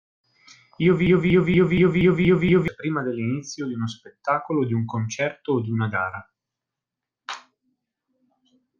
Io vivo c'è prima dell'inizio di uno spettacolo o di un concerto o di una gara.